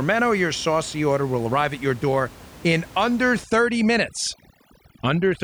your Saucey order will arrive at your door in under 30 minutes. Under